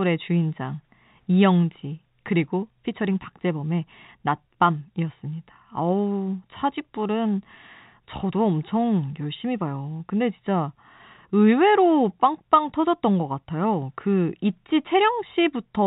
주인장 이영지 그리고 피처링 박재범의 낮밤이었습니다. 아우 차쥐뿔은 저도 엄청 열심히 봐요. 근데 진짜 의외로 빵빵 터졌던 것 같아요. 그 있지 채령 씨부터